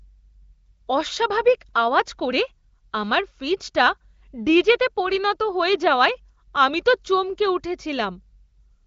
অস্বাভাবিক আওয়াজ করে আমার ফ্রিজটা ডিজে তে পরিণত হয়ে যাওয়ায় আমি তো চমকে উঠেছিলাম!